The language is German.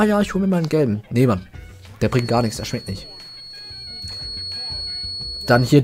ja, ich hole mir mal einen gelben. Nee, Mann. Der bringt gar nichts. Der schmeckt nicht. Dann hier